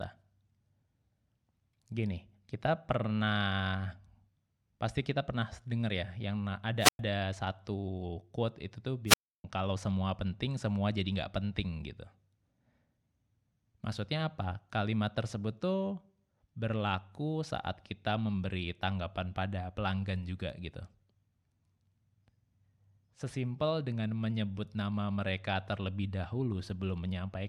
kita. Gini, kita pernah pasti kita pernah dengar ya yang ada ada satu quote itu tuh kalau semua penting semua jadi nggak penting gitu. Maksudnya apa? Kalimat tersebut tuh berlaku saat kita memberi tanggapan pada pelanggan juga gitu. Sesimpel dengan menyebut nama mereka terlebih dahulu sebelum menyampaikan